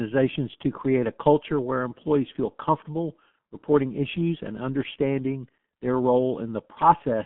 organizations to create a culture where employees feel comfortable reporting issues and understanding their role in the process